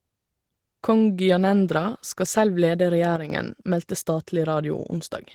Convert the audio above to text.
Kong Gyanendra skal selv lede regjeringen, meldte statlig radio onsdag.